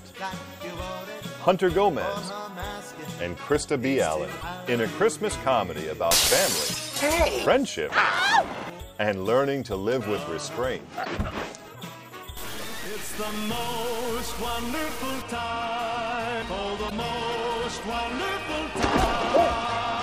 Hunter Gomez, and Krista B. Allen in a Christmas comedy about family, hey. friendship, and learning to live with restraint. It's the most wonderful time. Oh, the most wonderful time.